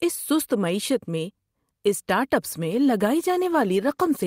اس سست معیشت میں اسٹارٹ اپس میں لگائی جانے والی رقم سے